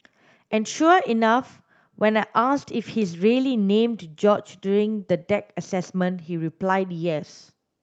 and sure enough when I asked if he's really named George during the deck assessment he replied yes